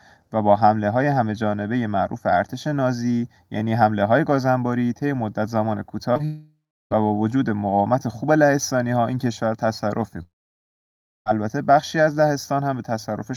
و با حمله های همه جانبه معروف ارتش نازی یعنی حمله های گازنباری طی مدت زمان کوتاهی و با وجود مقاومت خوب لهستانی ها این کشور تصرف البته بخشی از لهستان هم به تصرف